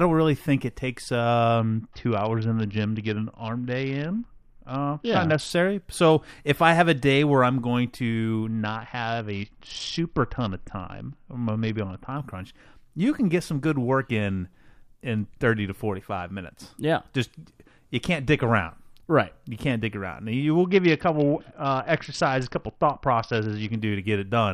don't really think it takes um, two hours in the gym to get an arm day in. Uh, yeah. Not necessary. So if I have a day where I'm going to not have a super ton of time, maybe on a time crunch, you can get some good work in in 30 to 45 minutes. Yeah. Just you can't dick around. Right. You can't dig around. we you will give you a couple uh, exercises, a couple thought processes you can do to get it done